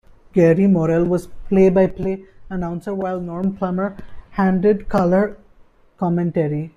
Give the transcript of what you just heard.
Gary Morrel was play-by-play announcer while Norm Plummer handled color commentary.